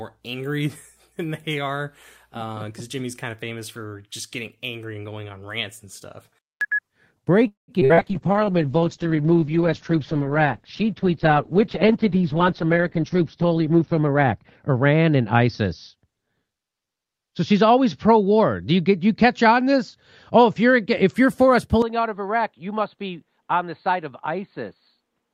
more angry than they are, because uh, Jimmy's kind of famous for just getting angry and going on rants and stuff. Breaking Iraqi parliament votes to remove U.S. troops from Iraq. She tweets out which entities wants American troops totally removed from Iraq Iran and ISIS. So she's always pro war. Do you get you catch on this? Oh, if you're if you're for us pulling out of Iraq, you must be on the side of ISIS.